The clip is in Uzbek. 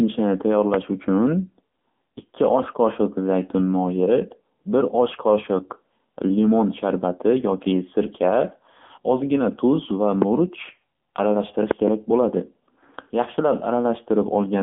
kiyinishini tayorlash uchun ikki osh qoshiq zaytun moyi bir osh qoshiq limon sharbati yoki sirka ozgina tuz va murch aralashtirish kerak bo'ladi. Yaxshilab aralashtirib olgandan